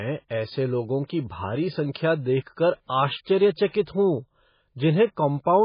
मैं ऐसे लोगों की भारी संख्या देख कर आश्चर्यचकित हूँ जिन्हें कॉम्पाउंड